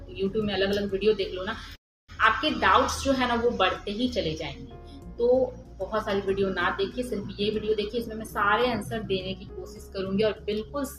YouTube में अलग अलग वीडियो देख लो ना आपके डाउट्स जो है ना वो बढ़ते ही चले जाएंगे तो बहुत सारी वीडियो ना देखिए सिर्फ ये वीडियो देखिए इसमें मैं सारे आंसर देने की कोशिश करूंगी और बिल्कुल